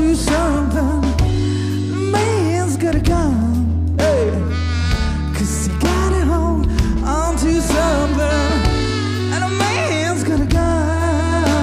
something. Man's got a gun.